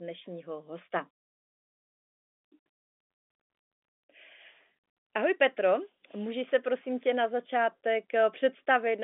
dnešního hosta. Ahoj Petro, můžeš se prosím tě na začátek představit